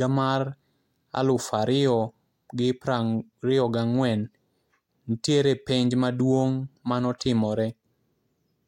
mar alufa riyo gi pra ng' riyo gang'wen ntiere penj maduong' manotimore